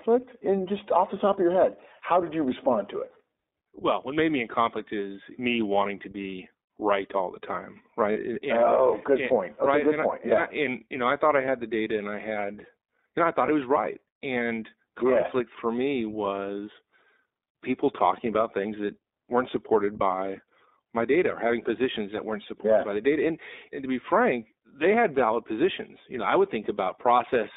conflict? And just off the top of your head, how did you respond to it? Well, what made me in conflict is me wanting to be right all the time, right? And, oh, good and, point. Okay, right? good and point. I, yeah. And, I, and, you know, I thought I had the data and I had, you know, I thought it was right. And conflict yeah. for me was people talking about things that weren't supported by my data or having positions that weren't supported yeah. by the data. And, and to be frank, they had valid positions. You know, I would think about process